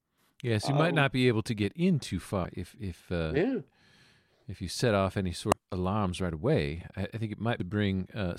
Yes, you um, might not be able to get in too far if if uh, yeah. if you set off any sort alarms right away. I, I think it might to bring uh,